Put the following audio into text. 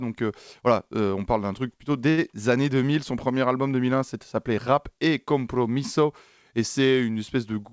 Donc voilà, on parle d'un truc plutôt des années 2000. Son premier album 2001 s'appelait Rap et Compromisso et c'est une espèce